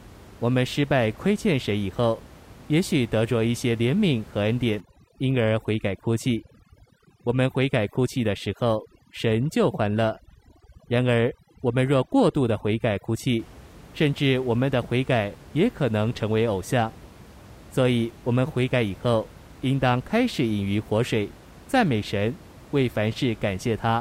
我们失败亏欠谁以后，也许得着一些怜悯和恩典，因而悔改哭泣。我们悔改哭泣的时候，神就欢乐。然而，我们若过度的悔改哭泣，甚至我们的悔改也可能成为偶像。所以，我们悔改以后，应当开始饮于活水，赞美神，为凡事感谢他，